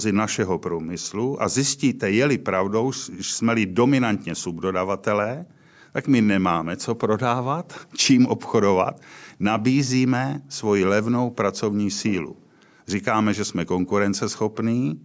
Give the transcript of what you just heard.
našeho průmyslu a zjistíte, je-li pravdou, jsme-li dominantně subdodavatelé, tak my nemáme co prodávat, čím obchodovat. Nabízíme svoji levnou pracovní sílu. Říkáme, že jsme konkurenceschopní,